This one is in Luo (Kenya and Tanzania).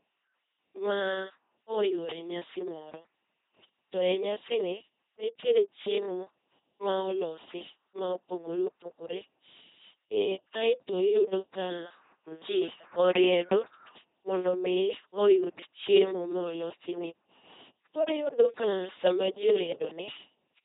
ma oyworo e nyasi moro, to e nyasini nitiere chiemo ma olosi ma opogore opogore, aeto iyudo ka ji oriedo mondo omi oyud chiemo molosini. koro iyudo ka sama ji oriedoni,